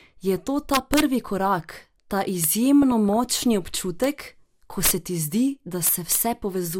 Je to ta prvi korak, ta izjemno močni občutek, ko se ti zdi, da se vse povezuje?